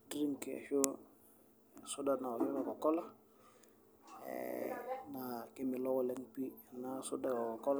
drink ashu suda naoki cocacola ee naa kemelok oleng pii ena suda e cocacola